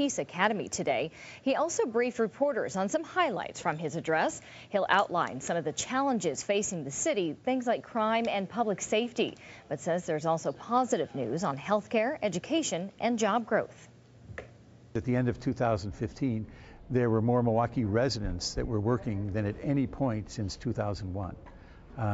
Peace Academy today. He also briefed reporters on some highlights from his address. He'll outline some of the challenges facing the city, things like crime and public safety, but says there's also positive news on health care, education, and job growth. At the end of 2015, there were more Milwaukee residents that were working than at any point since 2001. Uh,